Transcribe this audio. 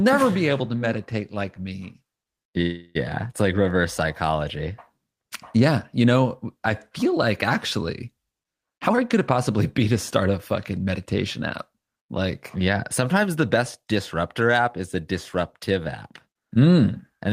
never be able to meditate like me. Yeah, it's like reverse psychology. Yeah, you know, I feel like actually, how hard could it possibly be to start a fucking meditation app? Like, yeah, sometimes the best disruptor app is a disruptive app. Mm, and